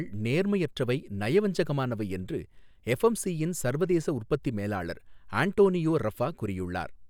நேர்மையற்றவை நயவஞ்சகமானவை என்று எஃப்எம்சியின் சர்வதேச உற்பத்தி மேலாளர் அன்டோனியோ ரஃபா கூறியுள்ளார்.